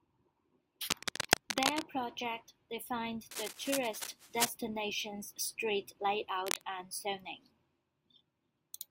Their project defined the tourist destination's street layout and zoning.